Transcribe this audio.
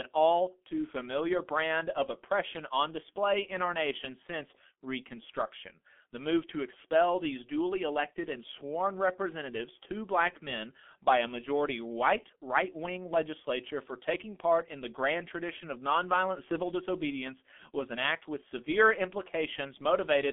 an all too familiar brand of oppression on display in our nation since Reconstruction. The move to expel these duly elected and sworn representatives, two black men, by a majority white right wing legislature for taking part in the grand tradition of nonviolent civil disobedience was an act with severe implications motivated